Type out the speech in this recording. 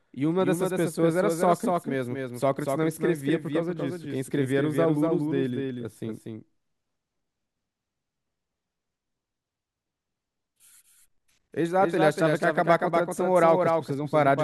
E uma dessas pessoas era Sócrates mesmo. Sócrates não escrevia por causa disso. Quem escrevia eram os alunos dele, assim. Exato, ele achava que ia acabar com a tradição oral, que as pessoas iam